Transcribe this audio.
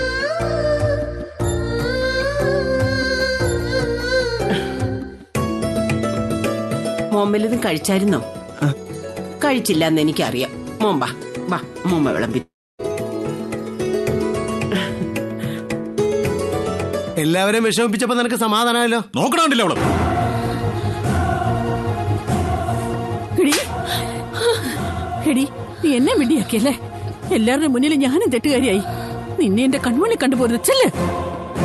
മോൻ കഴിച്ചായിരുന്നോ കഴിച്ചില്ല എന്ന് എനിക്കറിയാം മോമ്പ വാ മോമ്പ മോമ്മ വിളമ്പിത്തരാം എല്ലാവരെയും വിഷമിപ്പിച്ചപ്പോ നിനക്ക് സമാധാനമല്ലോ നോക്കണോ നീ എന്നെ മിണ്ടിയാക്കിയല്ലേ എല്ലാവരുടെ മുന്നിൽ ഞാനും തെറ്റുകാരിയായി നിന്നെ എന്റെ കൺമുന്നിൽ കണ്ടുപോരുന്ന ചെല്ലേ